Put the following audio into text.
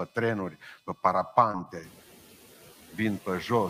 trenuri, pe parapante, vin pe jos